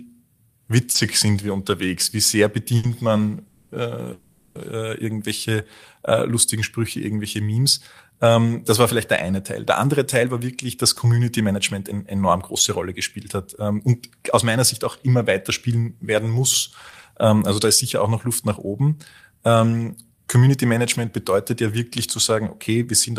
witzig sind wir unterwegs, wie sehr bedient man äh, äh irgendwelche äh, lustigen Sprüche, irgendwelche Memes. Ähm, das war vielleicht der eine Teil. Der andere Teil war wirklich, dass Community Management eine enorm große Rolle gespielt hat ähm, und aus meiner Sicht auch immer weiter spielen werden muss. Ähm, also da ist sicher auch noch Luft nach oben. Community Management bedeutet ja wirklich zu sagen, okay, wir sind